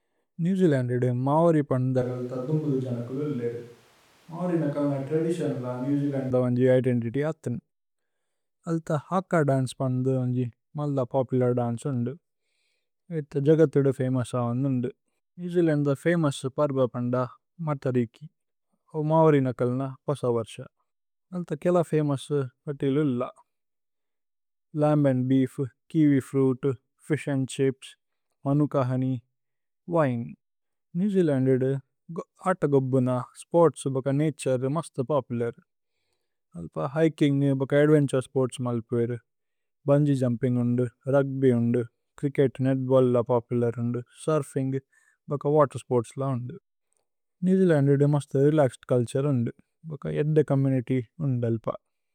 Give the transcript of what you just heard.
New ജേഅലന്ദ്ദേ മവരി പന്ദകല്ത ദുമ്ബുദു ജനകുലു ലേരു। മവരി നകല്ന ത്രദിസിഓനല നേവ് ജേഅലന്ദ്ദ വന്ജി ഇദേന്തിത്യ് അഥിന്। അല്ഥ ഹാക്ക ദന്സ് പന്ദന്ദു വന്ജി മല്ല പോപുലര് ദന്സു ഉന്ദു। ഏഇഥ ജഗഥുദ ഫമോഉസ വന്ദു ഉന്ദു। നേവ് ജേഅലന്ദ്ദ ഫമോഉസ് പര്ബ പന്ദ മതരികി। ഓ മവരി നകല്ന പോസവര്ശ। അല്ഥ കേല ഫമോഉസ് പതിലു ഇല്ല। Lamb and beef, kiwi fruit, fish and chips, manuka honey, wine. നേവ് ജേഅലന്ദ്ദ ആത ഗോബ്ബുന സ്പോര്ത്സ് ബക നതുരേ മസ്ത പോപുലര്। അല്ഥ ഹികിന്ഗ് ബക അദ്വേന്തുരേ സ്പോര്ത്സ് മല്ലപുവേരു। ഭുന്ഗീ ജുമ്പിന്ഗ് ഉന്ദു, രുഗ്ബ്യ് ഉന്ദു, ച്രിച്കേത് നേത്ബല്ല്ല പോപുലര് ഉന്ദു, സുര്ഫിന്ഗ് ബക വതേര് സ്പോര്ത്സ്ല ഉന്ദു। നേവ് ജേഅലന്ദ്ദ മസ്ത രേലക്സേദ് ചുല്തുരേ ഉന്ദു। ഭക ഏദ്ദ ചോമ്മുനിത്യ് ഉന്ദു അല്ഥ।